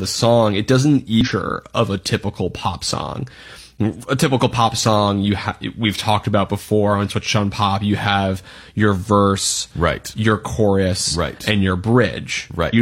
the song, it doesn't even structure of a typical pop song a typical pop song you ha- we've talked about before on Switch on Pop. You have your verse, right, your chorus, right, and your bridge, right,